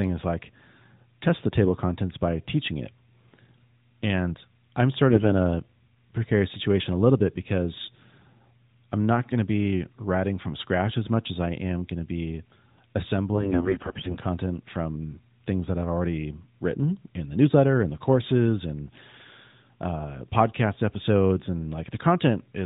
thing is like test the table of contents by teaching it. And I'm sort of in a precarious situation a little bit because I'm not going to be writing from scratch as much as I am going to be assembling and repurposing content from things that I've already written in the newsletter and the courses and uh, podcast episodes and like the content is